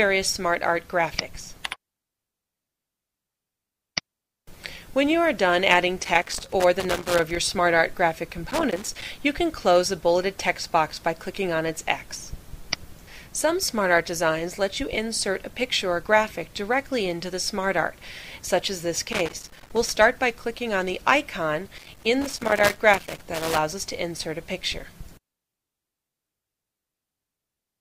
various SmartArt graphics. When you are done adding text or the number of your SmartArt graphic components, you can close the bulleted text box by clicking on its X. Some SmartArt designs let you insert a picture or graphic directly into the SmartArt, such as this case. We'll start by clicking on the icon in the SmartArt graphic that allows us to insert a picture.